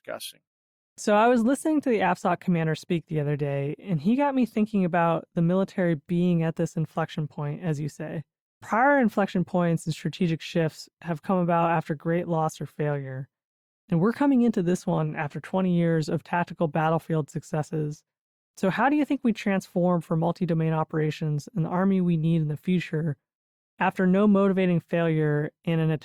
discussing. So I was listening to the AFSOC commander speak the other day, and he got me thinking about the military being at this inflection point, as you say. Prior inflection points and strategic shifts have come about after great loss or failure. And we're coming into this one after 20 years of tactical battlefield successes. So, how do you think we transform for multi domain operations and the army we need in the future after no motivating failure and an